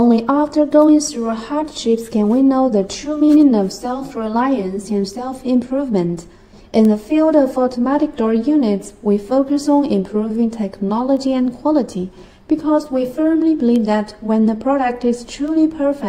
only after going through hardships can we know the true meaning of self-reliance and self-improvement. In the field of automatic door units, we focus on improving technology and quality because we firmly believe that when the product is truly perfect,